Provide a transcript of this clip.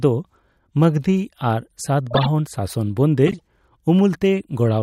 ᱫᱚ ᱢᱟᱜᱫᱷᱤ ᱟᱨ ᱥᱟᱛᱵᱟᱦᱚᱱ ᱥᱟᱥᱚᱱ ᱵᱚᱱᱫᱮᱡ ᱩᱢᱩᱞᱛᱮ ᱜᱚᱲᱟᱣ